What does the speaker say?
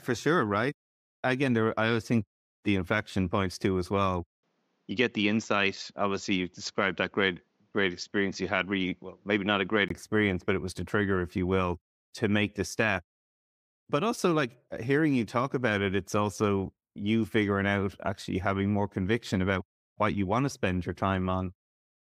for sure. Right. Again, there, I always think the infection points too, as well. You get the insight. Obviously, you've described that great, great experience you had. Where you well, maybe not a great experience, but it was the trigger, if you will, to make the step. But also, like hearing you talk about it, it's also you figuring out actually having more conviction about what you want to spend your time on.